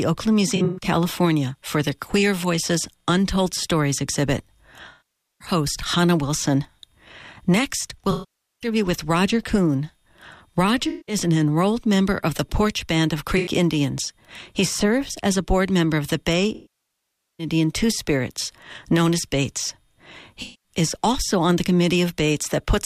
Oakland Museum of California for the Queer Voices Untold Stories exhibit. host, Hannah Wilson. Next, we'll interview with Roger Kuhn. Roger is an enrolled member of the Poarch Band of Creek Indians. He serves as a board member of the Bay Indian Two Spirits, known as BAAITS. He is also on the committee of BAAITS that puts